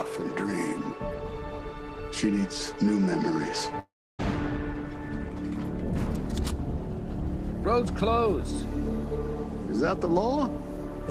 and dream. She needs new memories. Roads closed. Is that the law?